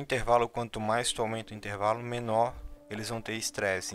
intervalo, quanto mais tu aumenta o intervalo, menor eles vão ter estresse.